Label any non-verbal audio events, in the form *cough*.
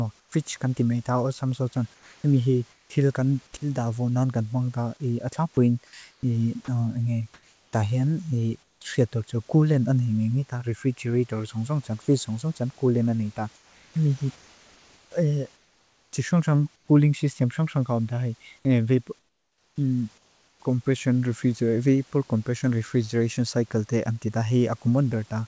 Fridge kan kimeitaw osamsochan. Hemihi khilkan, thildavu nan kan mongta. I atlapuin. Nge. Tahian, i siatok jo kulen anhing. Nginita. Refrigerator songsongcham. Fridge songsongcham. Kulen anhingta. Hemihi. I. Tse songcham, cooling system songsongkaw dahi. Vapor *hesitation* compression refrigeration. Vapor compression refrigeration cycle te amtita. Tahi akumonder ta.